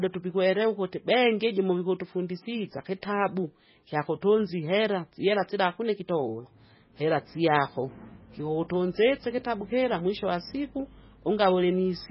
tupihwere uputi bengi jumu mnditi fundisidza hetabu, fya kutunzi hela, dzihela dzila hakuni kitow, hela dzi aho, hiutunzidze itabu hela, mwisho wa siku, unga wuli ne